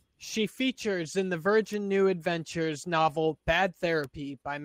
She features in the Virgin New Adventures novel "Bad Therapy" by